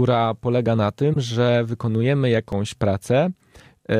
która polega na tym, że wykonujemy jakąś pracę, E,